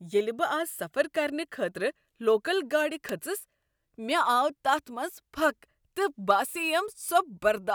ییٚلہ بہٕ آز سفر کرنہٕ خٲطرٕ لوکل گاڑِ کھٔژٕس مےٚ آو تتھ منٛز پھکھ تہٕ باسییم سۄ برداشہٕ